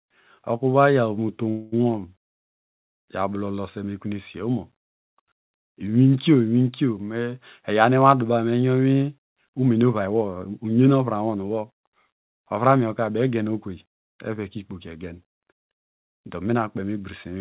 okuva yam utomwo blolosemya ekunesi inwikio inwikio eyanu inwadubaw enyin mu umeneuvaiwo unyen ovramwo nuwo ovramiyo ka baw egen okwei eveke ikpoki egen dọ minakpe me gbresinwiwo,